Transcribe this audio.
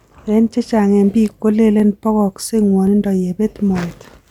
En chechang en pik kolelene posoksei ngwonindo yepet moet.